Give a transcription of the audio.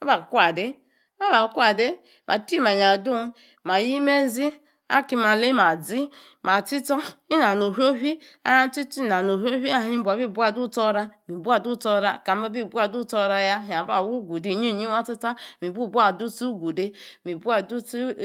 msba quade, ma timanyi adung ma yimezi akimalem azi ma tsi-tsor inanohuehui. Ahang bi bua dusti ora, kam babi bua dusti ora ya, ahang ba wugude inyi-nyi wa tsa tsa mi bu bua wuguda eim